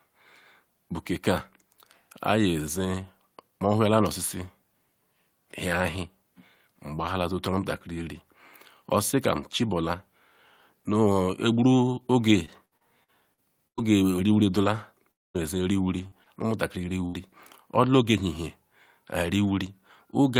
bu ke ka iyazi mouhorhia nu oshishi hia ewhi ngbahazo chor nhe onutakiri yeri oshishi kam chibula nu egburu oge oriwuri dula nmezi riwuri omutakiri riwuri odula nu oge ehehen anwuri oge